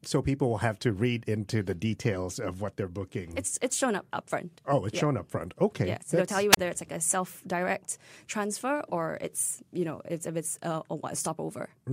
so people will have to read into the details of what they're booking. It's it's shown up upfront. Oh, it's yeah. shown up front. Okay. Yeah, so That's... they'll tell you whether it's like a self-direct transfer or it's you know it's if it's a, a stopover.